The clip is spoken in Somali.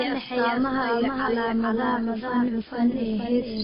Waa maxay astamaha iyo calaamadaha cufan cufan ee